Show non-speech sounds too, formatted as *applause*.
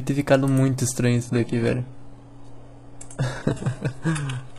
ter ficado muito estranho isso daqui, velho. *laughs*